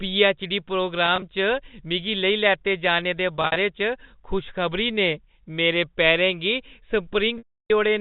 PhD. Programme च मिगी लेई लैते जाने दे बारे च खुश खबरी ने मेरे पैरें गी स्प्रिङ ओड़े